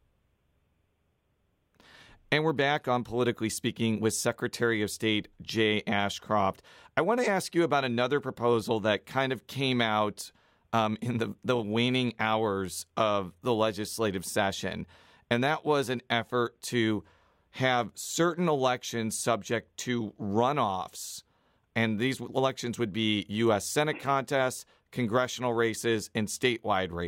And we're back on Politically Speaking with Secretary of State Jay Ashcroft. I want to ask you about another proposal that kind of came out um, in the, the waning hours of the legislative session. And that was an effort to have certain elections subject to runoffs. And these elections would be U.S. Senate contests, congressional races, and statewide